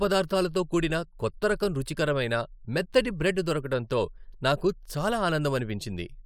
పదార్ధాలతో కూడిన కొత్త రకం రుచికరమైన మొత్తటి బ్రెడ్ దొరకడంతో నాకు చాలా ఆనందమనిపించింది.